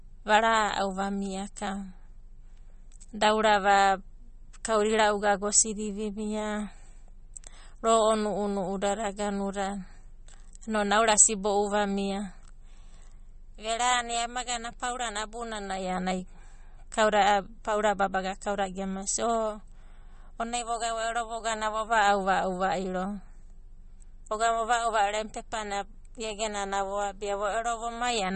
va ra'au vamia akava. Da aurava kau da ira'u gaga osidi vimia, ro'o nu'unu'u dada ounanai aurava sibo'u vamia. Ve rani amagana paurana abunanai a'anan ai kauda a'a paura paura babagada kaudada gema sia, o onina ai vogana vo ero vogana vo va'auva'au va'iro. Vogana vo va'au vairo emu pepana egenana voabia, vo ero vomai